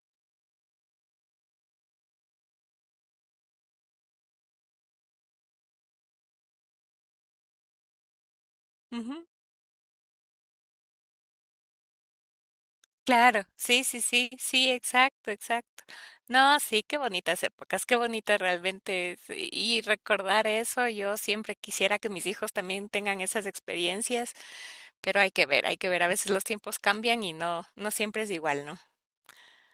Ujú, Claro, sí, sí, sí, sí, exacto, exacto. No, sí, qué bonitas épocas, qué bonita realmente. es, Y recordar eso, yo siempre quisiera que mis hijos también tengan esas experiencias. Pero hay que ver, hay que ver. A veces los tiempos cambian y no, no siempre es igual, ¿no?